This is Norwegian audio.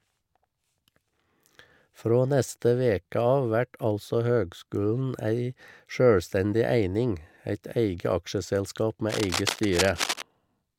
Frå neste veke av vert altså høgskulen ei sjølvstendig eining , eit eige aksjeselskap med eige styre.